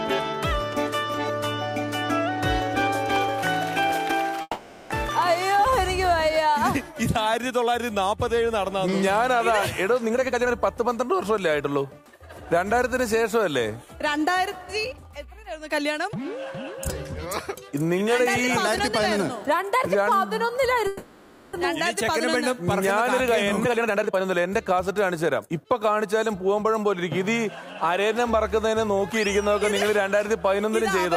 തൊള്ളായിരത്തി നാപ്പത്തി ഏഴ് നടന്ന ഞാനതാ എടോ നിങ്ങളുടെയൊക്കെ കല്യാണം ഒരു പത്ത് പന്ത്രണ്ട് വർഷമല്ലേ ആയിട്ടുള്ളൂ രണ്ടായിരത്തിന് ശേഷമല്ലേ രണ്ടായിരത്തി എത്രയായിരുന്നു കല്യാണം നിങ്ങളുടെ ഈ ഞാനൊരു എന്റെ കല്യാണം രണ്ടായിരത്തി പതിനൊന്നില് എന്റെ കാസറ്റ് കാണിച്ചു തരാം ഇപ്പൊ കാണിച്ചാലും പൂവമ്പഴം പോലെ ഇരിക്കും ഇത് ഈ അരേനം പറക്കുന്നതിനെ നോക്കിയിരിക്കുന്നതൊക്കെ നിങ്ങൾ രണ്ടായിരത്തി പതിനൊന്നിലും ചെയ്തോ